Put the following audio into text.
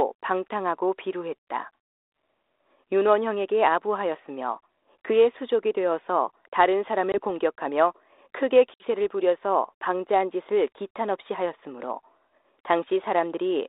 방탕하고 비루했다. 윤원형에게 아부하였으며 그의 수족이 되어서 다른 사람을 공격하며 크게 기세를 부려서 방자한 짓을 기탄 없이 하였으므로 당시 사람들이